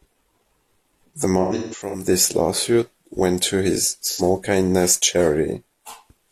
The money from this lawsuit went to his "Small Kindness" Charity.